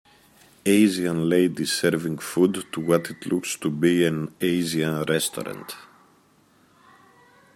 Asian ladies serving food to what it looks to be an Asian restaurant.